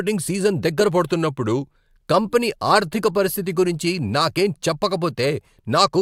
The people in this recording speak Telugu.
సీజన్ దగ్గర పడుతున్నప్పుడు కంపెనీ ఆర్థిక పరిస్థితి గురించి నాకేం చెప్పకపోతే నాకు